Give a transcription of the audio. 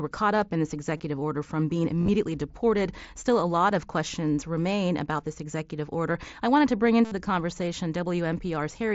were caught up in this executive order from being immediately deported. Still, a lot of questions remain about this executive order. I wanted to bring into the conversation W. WNPR's Harriet